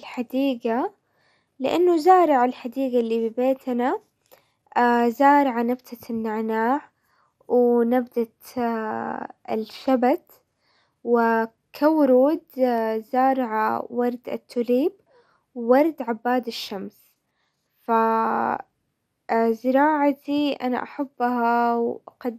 الحديقة، لانه زارع الحديقة اللي في بيتنا زارع نبتة النعناع ونبتة الشبت، وكورود زارعة ورد التيوليب ورد عباد الشمس. زراعتي انا احبها واقدرها،